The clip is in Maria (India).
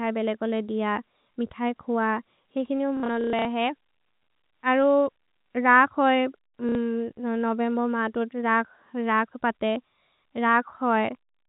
बेलेकोले दिअ, मितै खुअ। हिकिनि मोनोलो एहे। अरो रक् होइ, नोवेम्बेर् म अतो रक् पते। रक् होइ,